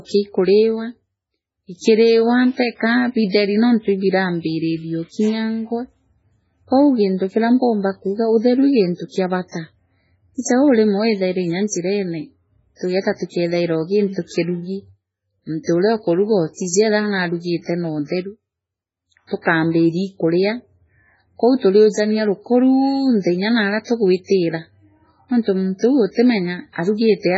ii kuriwa bikiiriwa teka bitheri nontu ibirambiririokinyangwa kou gintu kiria mpumba kuuga utreru ii gintu kia bataa ijau rimwe withaira nya njirene tugeeta tukethaira oo gintu kirugi muntu uria ukuruga utiiji keethia naarugite noothru tukaambina iikuria kwou turiojania ruko nuunthe nya naria tugwitira nontu muntu uu utinenya aarugite